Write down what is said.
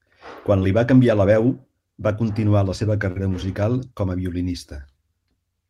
Quan li va canviar la veu va continuar la seva carrera musical com a violinista.